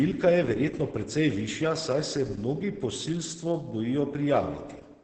je verjetno precej višja, saj se mnogi posilstvo bojijo prijaviti.